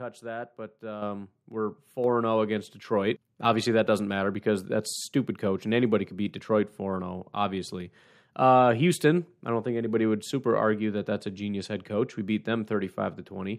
touch that, but um, we're 4 0 against Detroit. Obviously, that doesn't matter because that's stupid coach, and anybody could beat Detroit 4 0, obviously. Uh, Houston, I don't think anybody would super argue that that's a genius head coach. We beat them 35 to 20.